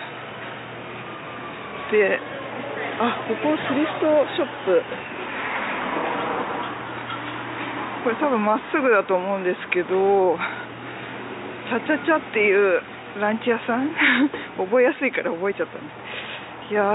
であここスリフトショップこれ多分まっすぐだと思うんですけどチャチャチャっていうランチ屋さん 覚えやすいから覚えちゃったねいや